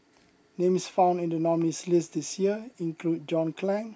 names found in the nominees' list this year include John Clang